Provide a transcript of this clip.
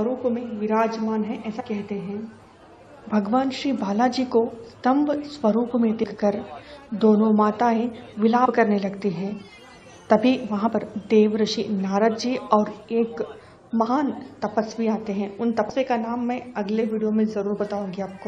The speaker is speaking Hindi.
में विराजमान है ऐसा कहते हैं भगवान श्री बालाजी को स्तंभ स्वरूप में देखकर दोनों माताएं विलाप करने लगती हैं तभी वहाँ पर देव ऋषि नारद जी और एक महान तपस्वी आते हैं उन तपस्वी का नाम मैं अगले वीडियो में ज़रूर बताऊंगी आपको